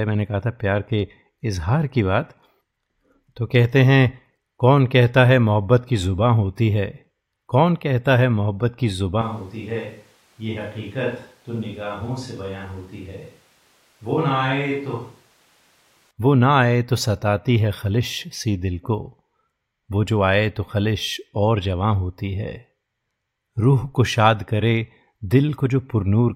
मैंने कहा था प्यार के इजहार की बात तो कहते हैं कौन कहता है मोहब्बत की ज़ुबाँ होती है कौन कहता है मोहब्बत की ज़ुबाँ होती है ये हकीकत तो निगाहों से बयां होती है वो ना आए तो वो ना आए तो सताती है खलिश सी दिल को वो जो आए तो खलिश और जवां होती है रूह को शाद करे दिल को जो पुरनूर